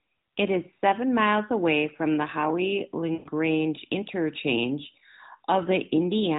It is seven miles away from the Howe-LaGrange interchange of the Indiana